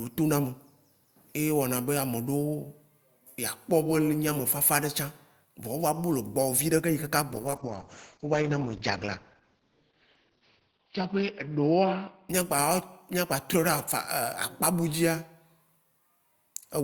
tona me. Ye wɔna be ameɖewo ya kpɔbe wonyi amefafa tsã vɔ wo va bu le gbɔwò viɖe gbe yi kaka va kpoa, wova nyina ame dzagla. Tsaƒe eɖewoa, mìagba trɔe ɖe akpa bu dzia,